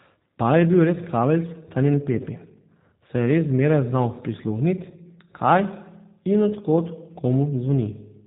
Pa je bil res kaveljc ta njen Pepi, saj je res zmeraj znal prisluhnit, kaj in od kod komu zvoni.